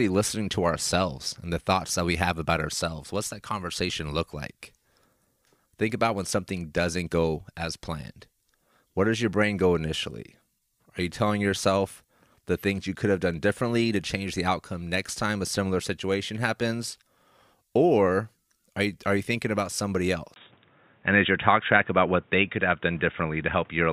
listening to ourselves and the thoughts that we have about ourselves. What's that conversation look like? Think about when something doesn't go as planned. Where does your brain go initially? Are you telling yourself the things you could have done differently to change the outcome next time a similar situation happens? Or are you, are you thinking about somebody else? And is your talk track about what they could have done differently to help your